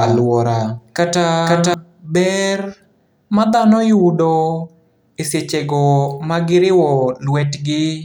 aluora, kata ber madhano yudo e sechego magiriwo lwetgi